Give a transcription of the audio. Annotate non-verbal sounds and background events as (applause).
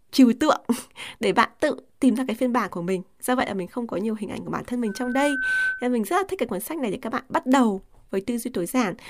trừu tượng (laughs) để bạn tự tìm ra cái phiên bản của mình do vậy là mình không có nhiều hình ảnh của bản thân mình trong đây nên mình rất là thích cái cuốn sách này để các bạn bắt đầu với tư duy tối giản